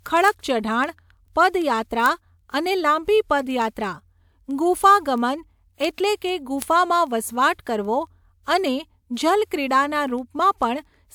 ખડક ચઢાણ, પદયાત્રા અને લાંબી પદયાત્રા, ગુફાગમન, એટલે કે ગુફામાં વસવાટ કરવો, અને જલક્રીડાના રૂપમાં પણ